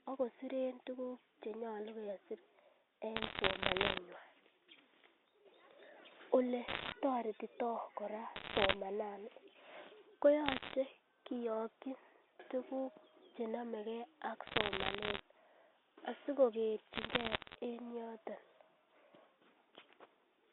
akosiren tuguk chenyolu kesir en somanet nywan, oletoretitoo kora somanani koyoche koyokyi tuguk chenomegee ak somanet asikokerchigee en yoton